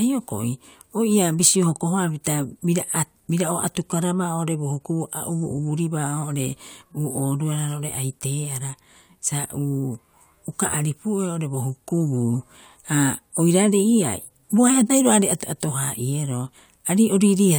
hioko'i, o ia bisio hokobhara pita bira bira o atukarabaa oo'ore bo hukubuu a ubu'uburibaa oo'ore ooruara roo'ore aitee'ara sa uka aripu'oe oo're bo hukubuu. Ha oiraarei ii'aa, bo ahe'a tahiro aarei ato'ato- haa'ieroo, arei o riirii-